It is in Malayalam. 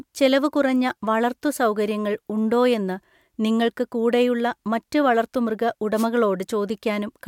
ചെലവുകുറഞ്ഞ വളര്‍ത്തു സൗകര്യങ്ങൾ ഉണ്ടോയെന്ന് നിങ്ങൾക്ക് കൂടെയുള്ള മറ്റു വളർത്തുമൃഗ ഉടമകളോട് ചോദിക്കാനും